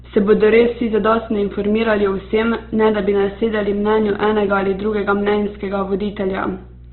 Se bodo res vsi zadostno informirali o vsem, ne da bi nasedali mnenju enega ali drugega mnenjskega voditelja?